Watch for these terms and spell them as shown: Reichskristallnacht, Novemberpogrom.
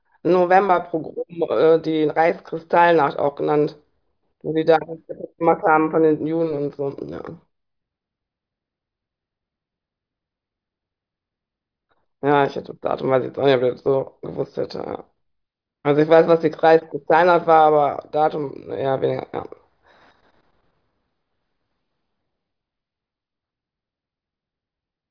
Novemberpogrom, äh, die Reichskristallnacht auch genannt, wo die da das kaputt gemacht haben von den Juden und so. Ja, ja ich hätte das Datum, weiß ich jetzt auch nicht, ob ich das so gewusst hätte. Ja. Also ich weiß, was die Reichskristallnacht war, aber Datum eher weniger.